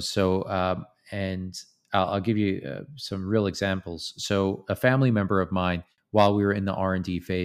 So, um, and I'll, I'll, give you uh, some real examples. So, a family member of mine, while we were in the R and D phase,